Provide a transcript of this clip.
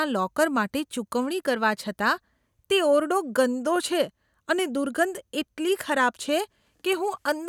locker માટે ચૂકવણી કરવા છતાં, તે ઓરડો ગંદો છે અને દુર્ગંધ એટલી ખરાબ છે કે હું અંદર